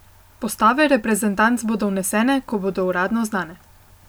Postave reprezentanc bodo vnesene, ko bodo uradno znane.